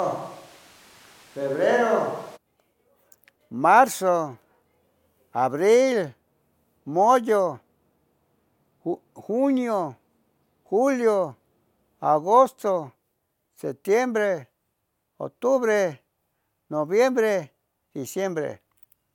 febrero, marzo, abril, muyoh, junio,. julio, agosto, setiembre, otubre, noviembre y diciembre.